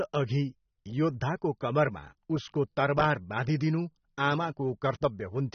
योद्धाको कम्मरमा उसको तरबार बाँधिदिनु आमाको कर्तव्य हुन्थ्यो।